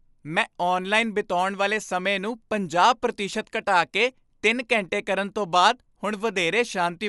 ਮੈਂ ਔਨਲਾਈਨ ਬਿਤਾਉਣ ਵਾਲੇ ਸਮੇਂ ਨੂੰ ਪੰਜਾਹ ਪ੍ਰਤੀਸ਼ਤ ਘਟਾ ਕੇ ਤਿੰਨ ਘੰਟੇ ਕਰਨ ਤੋਂ ਬਾਅਦ ਹੁਣ ਵਧੇਰੇ ਸ਼ਾਂਤੀਪੂਰਨ